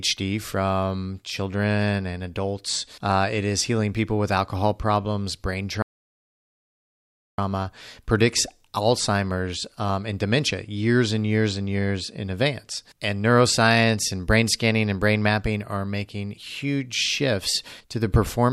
ADHD from children and adults. Uh, it is healing people with alcohol problems, brain trauma, trauma, predicts Alzheimer's um, and dementia years and years and years in advance. And neuroscience and brain scanning and brain mapping are making huge shifts to the performance